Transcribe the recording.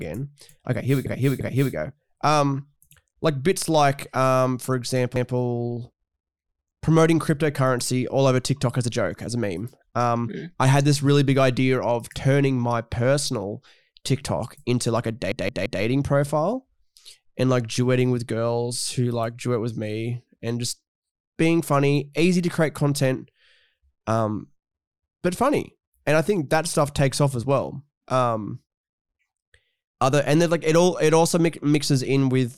again. Okay, here we go. Um, like bits like um, for example, promoting cryptocurrency all over TikTok as a joke, as a meme. Um, mm. I had this really big idea of turning my personal TikTok into like a dating profile and like duetting with girls who like duet with me and just being funny, easy to create content, um, but funny. And I think that stuff takes off as well. Um, other and then like it all it also mi- mixes in with